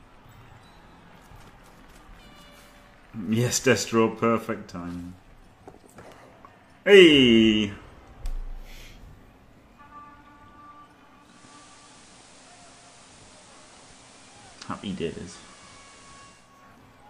Yes, Destro, perfect time. Hey! Happy days.